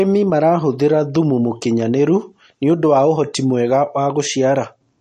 arĩmi marahuthira thumu mũũkĩnyanĩru nĩũndũ wa uhoti mwega wa guciara